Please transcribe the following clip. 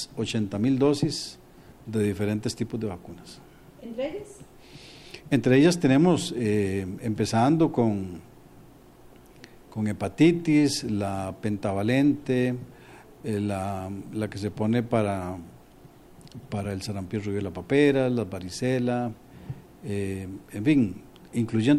80 mil dosis de diferentes tipos de vacunas. ¿Entre ellas? Entre ellas tenemos, eh, empezando con, con hepatitis, la pentavalente, eh, la, que se pone para, para el sarampión rubio de la papera, la varicela, eh, en fin, incluyendo